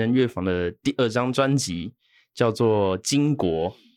人乐坊的第二张专辑，叫做《金国》。